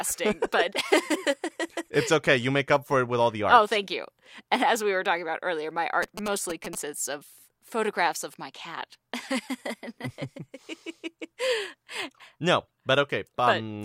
podcasting, but It's okay. You make up for it with all the oh, art. Oh, thank you. And as we were talking about earlier, my art mostly consists of photographs of my cat. no, but okay. Um,